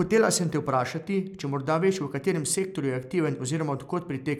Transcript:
Hotela sem te vprašati, če morda veš v katerem sektorju je aktiven oziroma od kod priteka